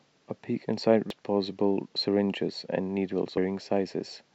A peek inside disposable syringes and needles varying sizes